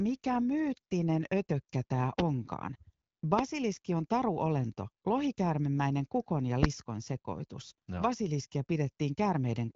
mikä myyttinen ötökkä tämä onkaan. Basiliski on taruolento, lohikäärmemmäinen kukon ja liskon sekoitus. No. Basiliskia pidettiin käärmeiden